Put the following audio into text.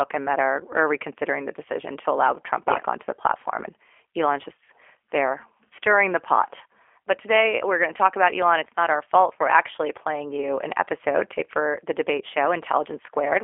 and Meta are, are reconsidering the decision to allow Trump back yeah. onto the platform. And Elon's just there stirring the pot. But today we're going to talk about Elon. It's not our fault. We're actually playing you an episode taped for the debate show Intelligence Squared,